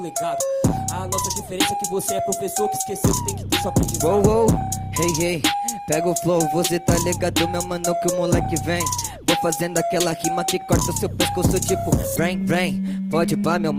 legado. A nossa diferença é que você é professor que esqueceu que tem que ter sua aprendizado. Wow, wow, hey, hey, pega o flow, você tá ligado, meu mano, que o moleque vem. Vou fazendo aquela rima que corta o seu pescoço tipo Brain, brain Pode pá meu